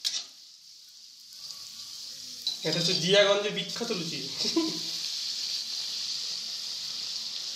এটা হচ্ছে জিয়াগঞ্জের বিখ্যাত লুচি